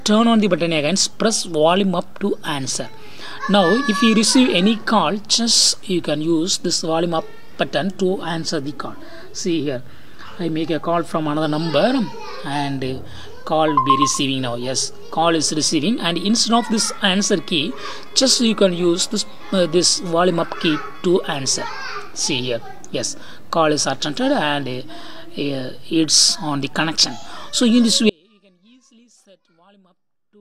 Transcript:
turn on the button again press volume up to answer now if you receive any call just you can use this volume up button to answer the call see here I make a call from another number and call be receiving now yes call is receiving and instead of this answer key just you can use this uh, this volume up key to answer see here yes call is answered, and uh, uh, it's on the connection so in this to